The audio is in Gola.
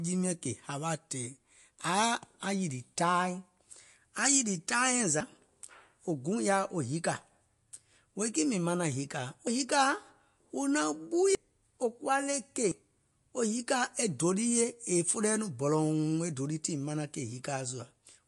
jii miɛ̀m kè hawà tɛ̀ɛ̀, ȧŋ yaȧ aŋ yìlì taai, aŋ yìlì taai nyɛɛ̀ŋ zȧ, wò guùŋ yaȧ wo hikȧ, wèè kiìŋ mìŋ manaŋ hikàa, wo hikàa, wò naŋ ɓuuyè, wò kuwa le kèìŋ, wo hikàa e dò lii è folo yɛi nɔŋ bɔ̀lɔ̀ùŋ e dò lii tiŋ manaŋ kèè hikàa sùà,